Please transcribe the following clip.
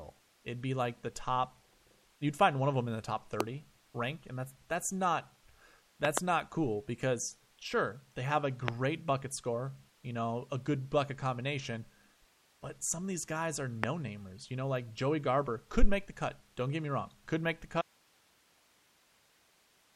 middle. It'd be like the top you'd find one of them in the top 30 rank and that's that's not that's not cool because sure, they have a great bucket score, you know, a good bucket combination, but some of these guys are no-namers. You know, like Joey Garber could make the cut. Don't get me wrong. Could make the cut,